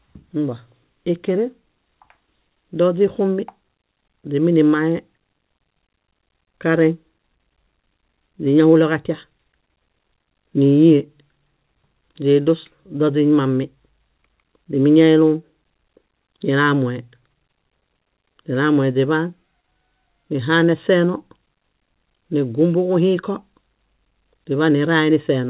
Mbõ. Ékere, doźixumi, źiminimae kareŋ, źíñahulo ġatia, źíyie, źidus dozimami. Źímiñaeloom, nilamue, źilamue źiḃaan, nihane seeno, nigumbuġuhĩko, źiḃanirae niseeno.